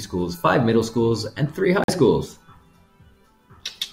schools, five middle schools, and three high schools.